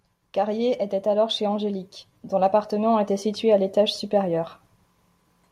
Carrier était alors chez Angélique, dont l'appartement était situé à l'étage supérieur.